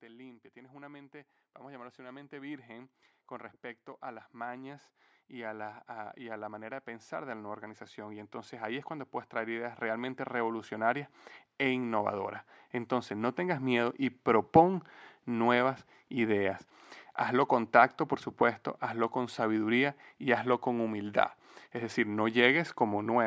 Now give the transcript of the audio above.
limpia, tienes una mente, vamos a llamarlo así, una mente virgen con respecto a las mañas y a la, manera de pensar de la nueva organización. Y entonces ahí es cuando puedes traer ideas realmente revolucionarias e innovadoras. Entonces no tengas miedo y propon nuevas ideas. Hazlo con tacto, por supuesto, hazlo con sabiduría y hazlo con humildad. Es decir, no llegues como nuevo